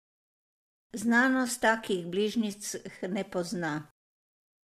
Znanost takih bližnjic ne pozna.